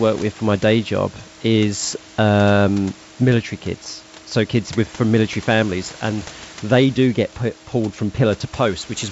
work with for my day job is um, military kids, so kids with from military families, and they do get put, pulled from pillar to post, which is